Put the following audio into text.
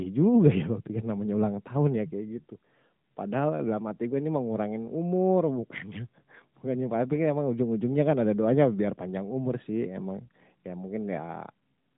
juga ya, gue pikir namanya ulang tahun, ya, kayak gitu. Padahal dalam hati gue ini mengurangin umur, bukannya. Bukannya, tapi kan emang ujung-ujungnya kan ada doanya, biar panjang umur sih. Emang, ya mungkin, ya,